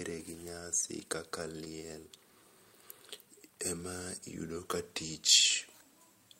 gi nyasi kaka liel, ema iyudo ka